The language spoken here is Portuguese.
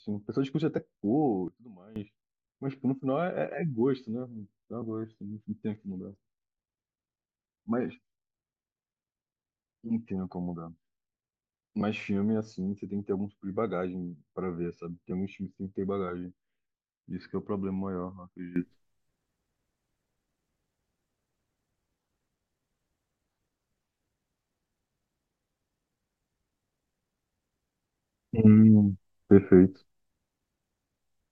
Pessoal discute até cor e tudo mais. Mas, tipo, no final é, é é gosto, né? É um gosto, não não tem o que mudar. Mas, não tem o que mudar. Mas filme, assim, você tem que ter algum tipo de bagagem para ver, sabe? Tem alguns filmes que tem que ter bagagem. Isso que é o problema maior, eu acredito. Hum, perfeito.